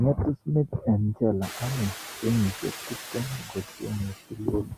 Ng'etu Smith eng jela agoi kenyisiek 20 ngot kenyorji leluur.